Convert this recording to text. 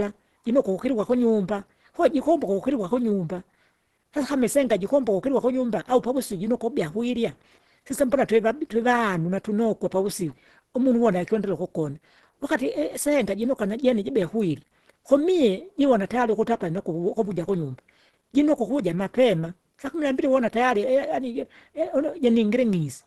jinokwa ukiligwa kunyumba, koo jikumbuka ukukiligwa kunyumba, hakama isenga jikomboka ukiligwa kunyumba, au pavusi jino ukubya kwirya, siso mpaka tweva twevanu natunokwa pavusiku, umunu uvona ikwenderaukukona, wakati i- isenga jinokwa najene jibea ukwirya, kumie jivona tayari ukuti apa noko ukuvuja kunyumba, jinokwa ukuvuja mapema, sakumi nambili uvona tayari ie- yanijo i- unejiningiling'ise,